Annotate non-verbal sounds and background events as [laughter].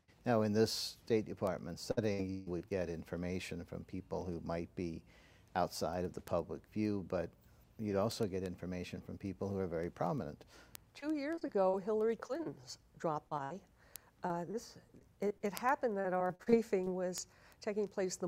Now, in this State Department setting, you would get information from people who might be outside of the public view, but you'd also get information from people who are very prominent. Two years ago, Hillary Clinton dropped by. Uh, this, it, it, happened that our [laughs] briefing was taking place the morning